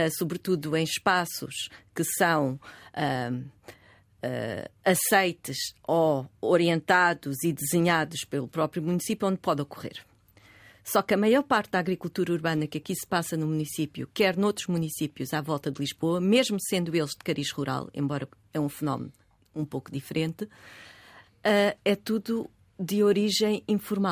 sobretudo, em espaços que são. Uh, uh, aceites ou orientados e desenhados pelo próprio município onde pode ocorrer. Só que a maior parte da agricultura urbana que aqui se passa no município, quer noutros municípios à volta de Lisboa, mesmo sendo eles de cariz rural, embora é um fenómeno um pouco diferente, eh, é tudo de origem informal.